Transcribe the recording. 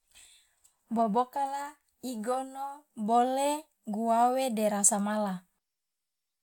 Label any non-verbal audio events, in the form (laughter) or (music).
(noise) bobokala igono bole guawe de rasa mala.